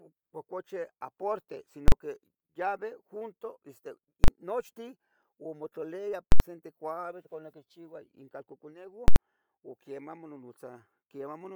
cohcochih aparti sino que yaveh junto nochtin uo motlaliah ipan sete couavitl uo nochihchiua in caconeuah o quieman mononotzah.